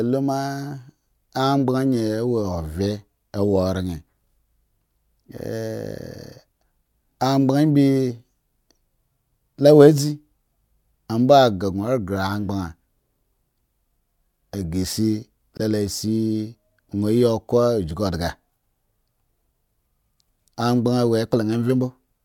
inma angban a yi a wo ovye a wo oren, anghan mbi lowadze ambo aga gon aghre angban aghre si lo ca se won yi oko jugu dga angh an wo elepla an vye mbo